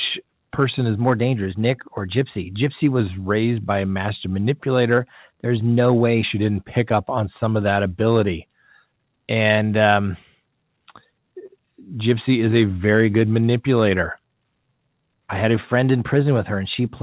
person is more dangerous nick or gypsy gypsy was raised by a master manipulator there's no way she didn't pick up on some of that ability and um, gypsy is a very good manipulator I had a friend in prison with her and she played the